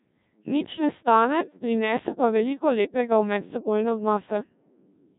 Nič ne stane, prinese pa veliko lepega v medsebojne odnose.